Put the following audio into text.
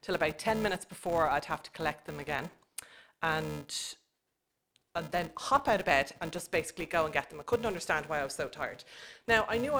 till about 10 minutes before I'd have to collect them again. And and then hop out of bed and just basically go and get them. I couldn't understand why I was so tired. Now, I knew I